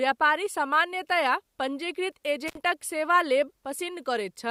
व्यापारी सामान्यतया पञ्जीकृत एजेंटक सेवा लेब पसिन्न करैत